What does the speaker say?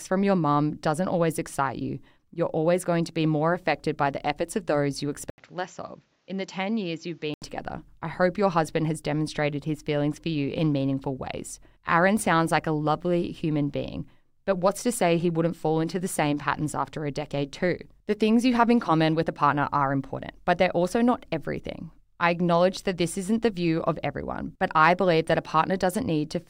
from your mum doesn't always excite you. You're always going to be more affected by the efforts of those you expect less of. In the 10 years you've been together, I hope your husband has demonstrated his feelings for you in meaningful ways. Aaron sounds like a lovely human being, but what's to say he wouldn't fall into the same patterns after a decade too? The things you have in common with a partner are important, but they're also not everything. I acknowledge that this isn't the view of everyone, but I believe that a partner doesn't need to